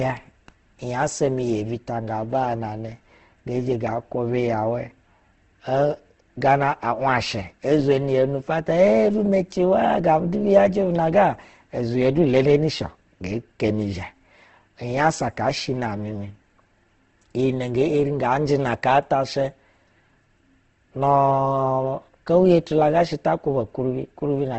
unyasa mi yebi ta ga ngaa namɛ ngee zhɛ nga kwubɛ yɛu eh gana a washɛ ezweniya nu apata eh bu meci ya nai gabu du bu yajɛ unaga ezuye kaa shini amɛ mi. iyi nɛ ngee eri ngaa na aka ta shv nu-u-u-u kouye tu lati zhazhɛ ta kwuba kuribi, ukuribi na